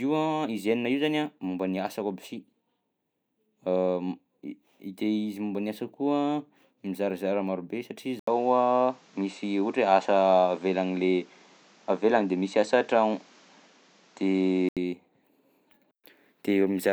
io a izy enina io zany a momba ny asa aby si, m- i- de izy momba ny asako io a mizarazara maro be satria zaho a misy ohatra hoe misy asa avelany le avelany de misy asa tragno de de mizara